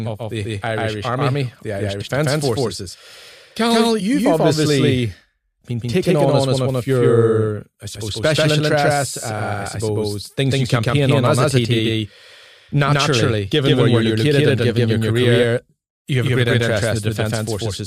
of the Irish Army, of the Irish Defence Forces. Cal, you've obviously been taken on as one of your, I suppose, special interests, uh, I suppose, things you campaign on as a TD. Naturally, given where you're located and given your career, you have a great interest in the Defence Forces.